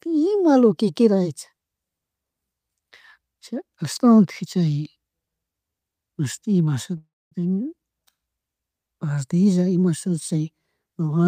pi ima lo que quiera aycha ashtawantik chay, mashti ima shutimi, ardilla imashuti chay wanta